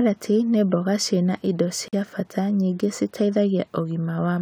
Karati nĩ mboga ciĩna indo cia bata nyingĩ citeithagia ũgima wa